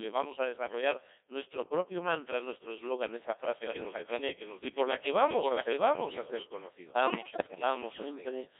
Vamos a desarrollar nuestro propio mantra, nuestro eslogan, esa frase que nos define y por la que vamos a ser conocidos. Vamos a seguir siempre